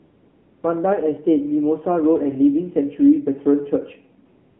Mandai Estate Mimosa Road and Living Sanctuary Brethren Church